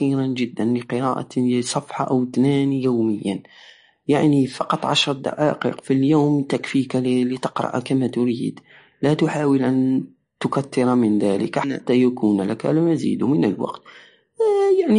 جدا لقراءة صفحة او اتنان يوميا يعني فقط عشر دقائق في اليوم تكفيك لتقرأ كما تدير لا تحاول ان تكتر من دلك حتى يكون لك المزيد من الوقت يعني